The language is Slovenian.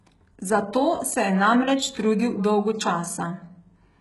Za to se je namreč trudil dolgo časa.